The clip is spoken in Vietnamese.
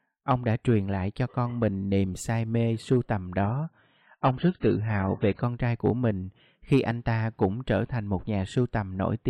ông đã truyền lại cho con mình niềm say mê sưu tầm đó ông rất tự hào về con trai của mình khi anh ta cũng trở thành một nhà sưu tầm nổi